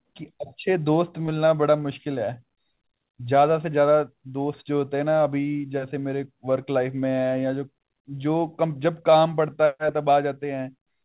कि अच्छे दोस्त मिलना बड़ा मुश्किल है ज्यादा से ज्यादा दोस्त जो होते हैं ना अभी जैसे मेरे वर्क लाइफ में है या जो जो कम जब काम पड़ता है तब आ जाते हैं